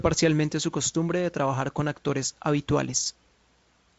parcialmente su costumbre de trabajar con actores habituales.